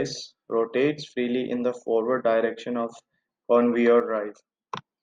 race rotates freely in the forward direction of the conveyor drive.